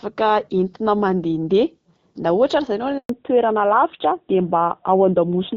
afaka entina mandendeha. Na ohatra ary zao enao eo amin'ny toerana lavitra de mba ao amdamosinao